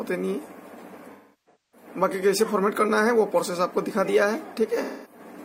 नहीं है बाकी कैसे फॉर्मेट करना है वो प्रोसेस आपको दिखा दिया है ठीक है